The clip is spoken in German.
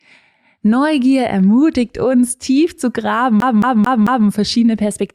Neugier ermutigt uns, tief zu graben, verschiedene Perspektiven